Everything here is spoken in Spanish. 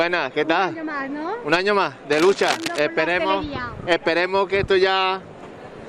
buenas, ¿qué tal? Un año más, ¿no? Un año más de lucha. Esperemos, esperemos que esto ya